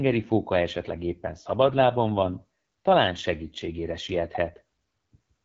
tengeri fóka esetleg éppen szabadlábon van, talán segítségére siethet.